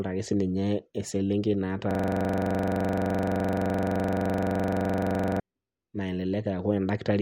naa siininye eselenkei naata gloves naa elelek ee endakitari